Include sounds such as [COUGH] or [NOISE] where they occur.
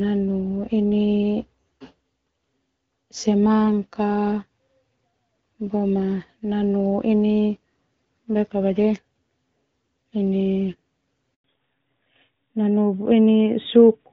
nanu ini semangka, boma nanu ini [HESITATION] ini nanu ini sukun.